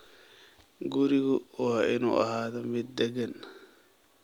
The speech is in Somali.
Gurigu waa inuu ahaado mid deggan.